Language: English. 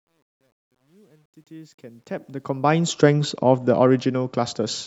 said that the new entities can tap the combined strengths of the original clusters